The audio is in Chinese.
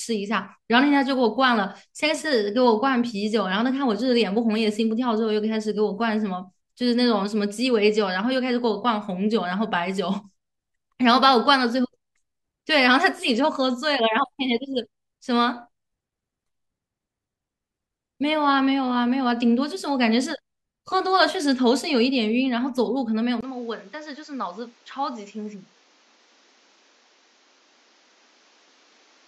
试一下。”然后那天她就给我灌了，先是给我灌啤酒，然后她看我就是脸不红也心不跳，之后又开始给我灌什么，就是那种什么鸡尾酒，然后又开始给我灌红酒，然后白酒。然后把我灌到最后，对，然后他自己就喝醉了，然我面前就是什么没有啊，没有啊，没有啊，顶多就是我感觉是喝多了，确实头是有一点晕，然后走路可能没有那么稳，但是就是脑子超级清醒